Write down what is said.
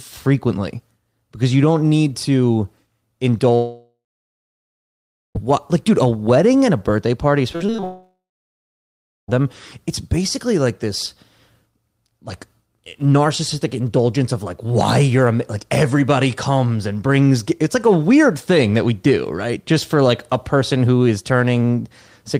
frequently, because you don't need to indulge what like dude a wedding and a birthday party especially the them it's basically like this like narcissistic indulgence of like why you're a, like everybody comes and brings it's like a weird thing that we do right just for like a person who is turning